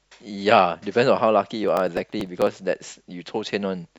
ya depends on how lucky you are exactly because that's you 抽检 one